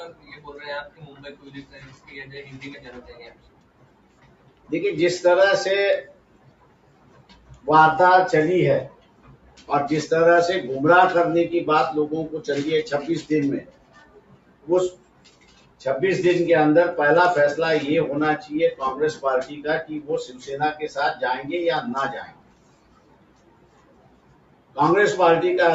पर बोल रहे मुंबई देखील देखिए जिस तरह से वार्ता चली है और जिस तरह से गुमराह करने की बात लोगों को चली है छब्बीस दिन में उस 26 दिन के अंदर पहला फैसला ये होना चाहिए कांग्रेस पार्टी का कि वो शिवसेना के साथ जाएंगे या ना जाएंगे कांग्रेस पार्टी का